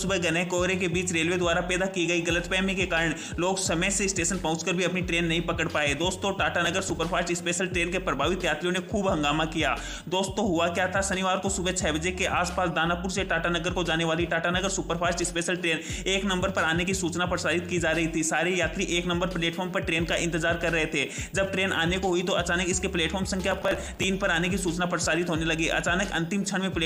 सुबह घने कोहरे के बीच रेलवे द्वारा पैदा की गई गलतफहमी के कारण लोग समय से स्टेशन पहुंचकर भी अपनी ट्रेन नहीं पकड़ पाए दोस्तों टाटानगर सुपरफास्ट स्पेशल ट्रेन के प्रभावित यात्रियों ने खूब हंगामा किया दोस्तों हुआ क्या था शनिवार को सुबह छह बजे के आसपास दानापुर से टाटानगर को जाने वाली टाटानगर सुपरफास्ट स्पेशल ट्रेन एक नंबर पर आने की सूचना प्रसारित की जा रही थी सारे यात्री एक नंबर प्लेटफॉर्म पर ट्रेन का इंतजार कर रहे थे जब ट्रेन आने को हुई तो अचानक इसके प्लेटफॉर्म संख्या पर तीन पर आने की सूचना प्रसारित होने लगी अचानक अंतिम क्षण में